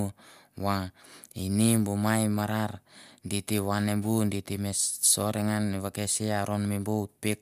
va ini bu mai i marar di te vanebu di te sor ngan vekesi i aron mi boat pek